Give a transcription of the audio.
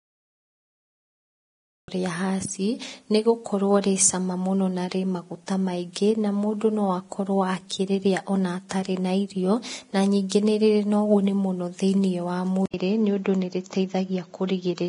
rĩa haci, nĩgũkorwo rĩ cama mũno na rĩ maguta maingĩ na mũndũ no akorwo akĩrĩrĩa, ona atarĩ na irio, na ningĩ nĩrĩrĩ na ũguni mũno thĩinĩ wa mwĩrĩ, nĩũndũ nĩrĩteithagia kũrigĩrĩria